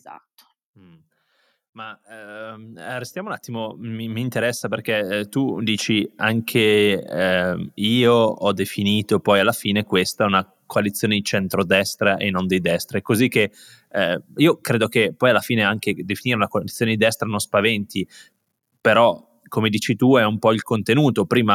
Esatto. Mm. Ma ehm, eh, restiamo un attimo, mi, mi interessa perché eh, tu dici anche eh, io ho definito poi alla fine questa una coalizione di centrodestra e non di destra. È Così che eh, io credo che poi alla fine anche definire una coalizione di destra non spaventi, però come dici tu, è un po' il contenuto.